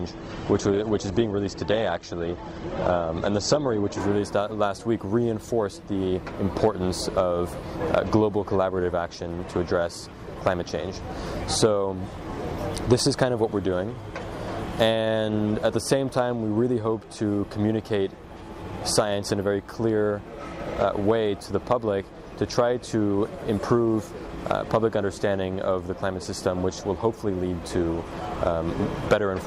which, which is being released today actually. Um, and the summary, which was released uh, last week, reinforced the importance of uh, global collaborative action to address climate change. So this is kind of what we're doing. And at the same time, we really hope to communicate science in a very clear uh, way to the public to try to improve uh, public understanding of the climate system, which will hopefully lead to um, better